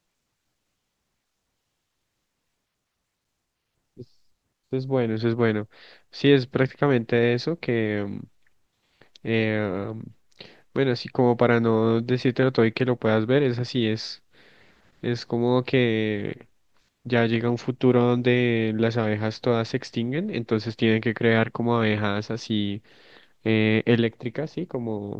Eso es bueno, eso es bueno. Sí, es prácticamente eso que, mm, eh, bueno, así como para no decírtelo todo y que lo puedas ver, es así, es, es como que Ya llega un futuro donde las abejas todas se extinguen, entonces tienen que crear como abejas así eh, eléctricas, ¿sí? Como,